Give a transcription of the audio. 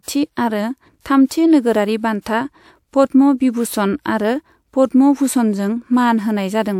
नैथि आरो थामथि नोगोरारि बान्था पद्म' भिभुषन आरो पद्म' भुषणजों मान होनाय जादोंमोन।